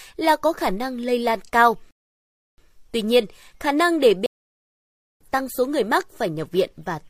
là có khả năng lây lan cao – Tuy nhiên, khả năng để tăng số người mắc phải nhập viện và tử